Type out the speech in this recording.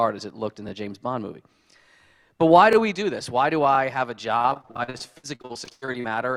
hard as it looked in the James Bond movie. But why do we do this? Why do I have a job? Why does physical security matter,